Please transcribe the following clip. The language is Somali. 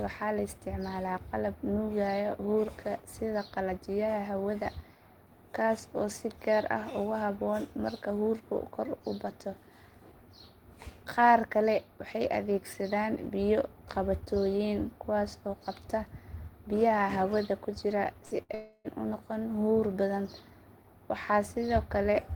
waxaa la isticmaalaa qalab nuugaya huurka sida qalajiyaha hawada kaas oo si gaar ah ugu habboon marka huurka kor u bato. Qaar kale waxay adeegsadaan biyo-qabatooyin kuwaas oo qabta biyaha hawada ku jira si u noqon huur badan. Waxaa sidoo kale